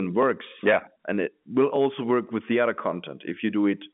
works. Yeah. And it will also work with the other content if you do it